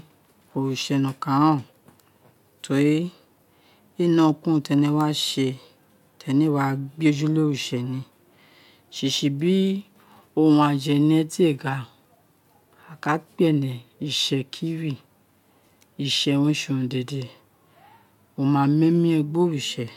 oritse nokan ren teri ene urun ki urun ti ene wa se ti ene éè wa gbe jule oritse ni sisi bi owunaja e̱we̱ te gha la ka kpe ewe itse kili, itse owun re se urun dēdē wo ma mu emi re gbe oritse